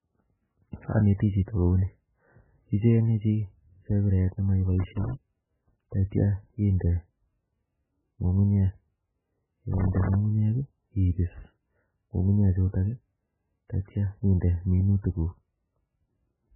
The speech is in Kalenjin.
Aneti choto kou ni icheng'e chi chepiret nemeiboishe tatyo inde ng'ung'unyek eng yekaende ng'ung'unyek ipis ng'ung'unyek chutok tatyo inde minutik kuk